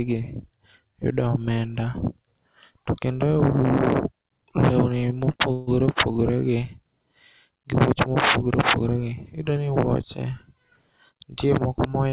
gigi yudo omenda. To kendo leuni mopogore opogoregi gi wuoch mopogore opogore .Iyudoni wuoche ntie moko